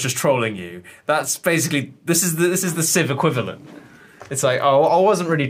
just trolling you." That's basically this is the, this is the civ equivalent. It's like, oh, I wasn't really